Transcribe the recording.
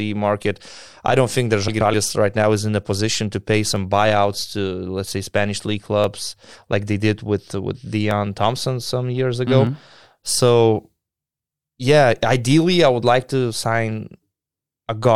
market. I don't think that Žalgiris right now is in a position to pay some buyouts to, let's say, Spanish league clubs like they did with with Dion Thompson some years ago. Mm-hmm. So, yeah, ideally, I would like to sign a